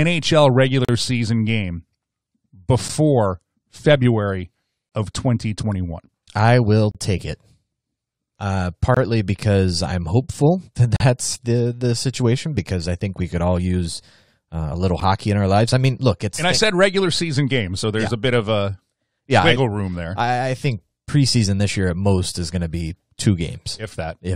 NHL regular season game before February of 2021. I will take it. Uh, partly because I'm hopeful that that's the the situation because I think we could all use uh, a little hockey in our lives. I mean, look, it's and th- I said regular season game, so there's yeah. a bit of a yeah, wiggle room there. I, I think preseason this year at most is going to be two games, if that, if